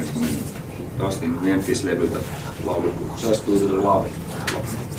Dustin Memphis-levyltä laulu, kun säästyy sille laavi.